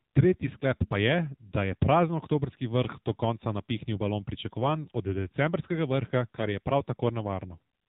Tretji sklep pa je, da je prazen oktobrski vrh do konca napihnil balon pričakovanj od decembrskega vrha, kar je prav tako nevarno.